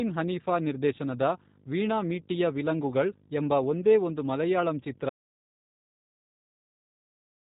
ಹನೀಫಾ ನಿರ್ದೇಶನದ, ವೀಣಾ ಮೀಟ್ಟಿಯ ವಿಲಂಗುಗಳ್, ಎಂಬ ಒಂದೇ ಒಂದು ಮಲಯಾಳಂ ಚಿತ್ರ